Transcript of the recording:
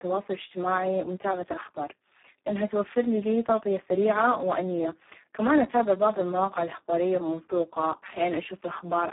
التواصل الإچتماعي متابعه الأخبار لأنها توفرلي تغطيه سريعه و أنيه كمان اتابع بعض المواقع الاخباريه الموثوقه احيان اشوف اخبار